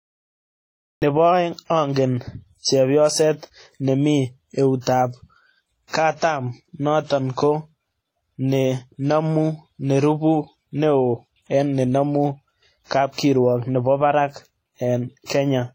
nebo oeng ongen chepyoset nemii eutab katam noton konenomu nerubu newoo eng nenomu kapkirwok nebo barak eng Kenya